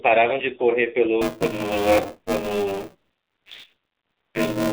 paravam de correr pelo, pelo, eh, pelo, pelo